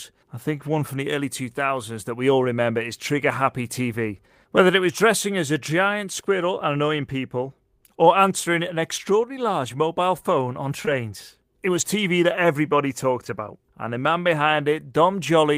I think one from the early 2000s that we all remember is Trigger Happy TV. Whether it was dressing as a giant squirrel and annoying people, or answering an extraordinarily large mobile phone on trains, it was TV that everybody talked about. And the man behind it, Dom Jolly,